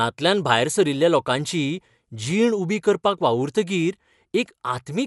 वेसनांतल्यान भायर सरिल्ल्या लोकांची जीण उबी करपाक वावुरतकीर एक आत्मीक